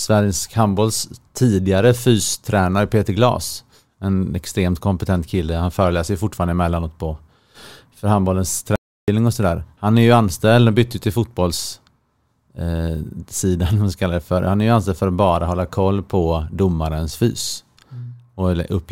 Svensk handbolls tidigare fystränare Peter Glas, en extremt kompetent kille, han föreläser fortfarande emellanåt på för handbollens tränarutbildning och sådär. Han är ju anställd, och bytte till fotbollssidan, eh, kallar för. Han är ju anställd för att bara hålla koll på domarens fys. Mm. Och